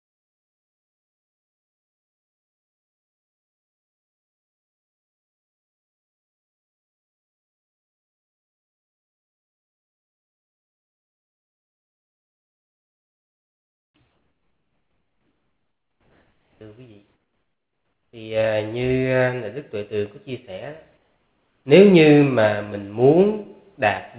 thưa quý vị thì à, như à, đại đức tuệ tường có chia sẻ nếu như mà mình muốn đạt